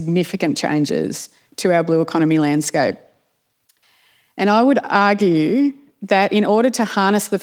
significant changes to our blue economy landscape. And I would argue that in order to harness the